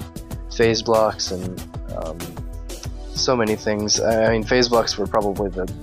phase blocks and um, so many things. I mean, phase blocks were probably the,